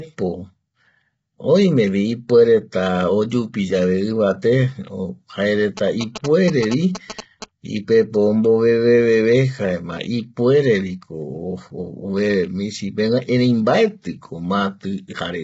oime vi ipuereta oyupi yave ibate jaereta ipuerevi ipepo ombobebebe jaema ipuere viko obebe misipegua erei mbaeti ko mati jare